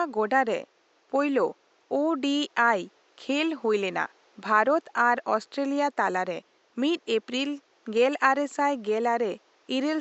ᱜᱚᱰᱟᱨᱮ ᱯᱳᱭᱞᱳ O D I ᱠᱷᱮᱹᱞ ᱦᱳᱭᱞᱮᱱᱟ ᱵᱷᱟᱨᱚᱛ ᱟᱨ ᱚᱥᱴᱨᱮᱹᱞᱤᱭᱟ ᱛᱟᱞᱟᱨᱮ ᱢᱤᱛ ᱮᱯᱯᱨᱤᱞ ᱜᱮᱞᱟᱨᱮᱥᱟᱭ ᱜᱮᱞᱟᱨᱮ ᱤᱨᱟᱹᱞ